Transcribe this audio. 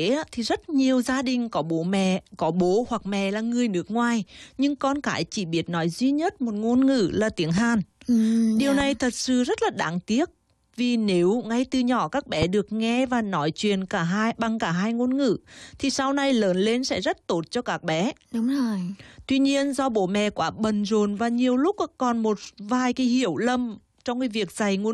tế thì rất nhiều gia đình có bố mẹ, có bố hoặc mẹ là người nước ngoài, nhưng con cái chỉ biết nói duy nhất một ngôn ngữ là tiếng Hàn. Ừ, Điều yeah. Dạ. này thật sự rất là đáng tiếc vì nếu ngay từ nhỏ các bé được nghe và nói chuyện cả hai bằng cả hai ngôn ngữ thì sau này lớn lên sẽ rất tốt cho các bé. Đúng rồi. Tuy nhiên do bố mẹ quá bận rộn và nhiều lúc còn một vài cái hiểu lầm trong cái việc dạy ngôn